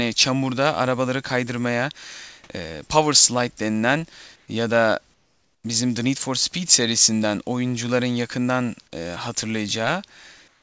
çamurda arabaları kaydırmaya e, Power Slide denilen ya da bizim The Need for Speed serisinden oyuncuların yakından e, hatırlayacağı